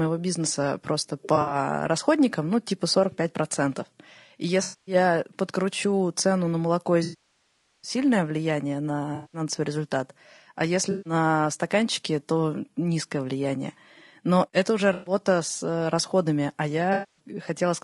моего бизнеса просто по расходникам, ну, типа 45%. И если я подкручу цену на молоко и сильное влияние на финансовый результат. А если на стаканчики, то низкое влияние. Но это уже работа с э, расходами, а я хотела